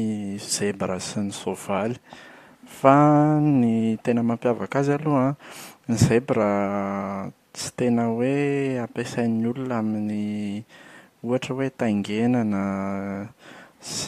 ny tena mampiavaka azy aloha an, ny zebra tsy tena hoe ampiasain’ny olona amin’ny ohatra hoe taingenana sy